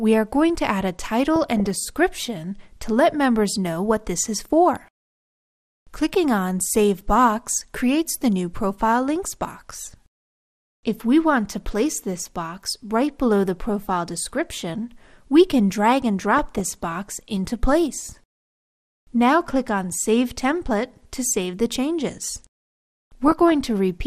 we are going to add a title and description to let members know what this is for. Clicking on Save Box creates the new Profile Links box. If we want to place this box right below the profile description, we can drag and drop this box into place. Now click on Save Template to save the changes. We're going to repeat